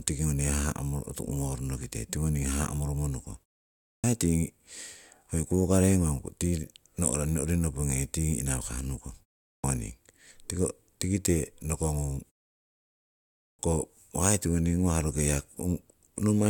tikite tumoronokite tiwoning haha' moromo nukong. Nii aii tingi kukarei ngongku tii no'ra no'ri nopunge tii inakah nukong. Tiwoning tikite nokogon ohko ohai tiwoning ngawah roki yaki nommayinno